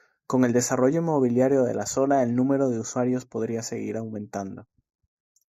Con el desarrollo inmobiliario de la zona el número de usuarios podría seguir aumentando.